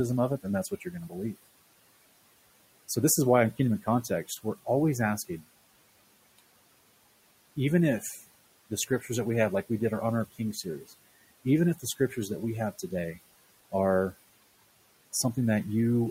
of it, then that's what you're going to believe. So this is why in Kingdom in Context, we're always asking, even if the scriptures that we have, like we did our Honor of Kings series, even if the scriptures that we have today are something that you